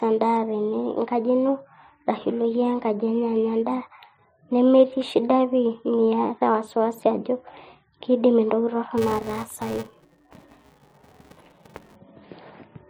endaa tenkaji ino aashu ilo iyie enkaji enye anya endaa nemetii shida pii meata wasiwasi ajo keidim entoki torono atasai.